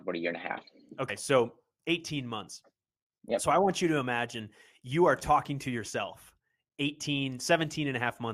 for about a year and a half. Okay, so 18 months. Yep. So I want you to imagine you are talking to yourself 18, 17 and a half months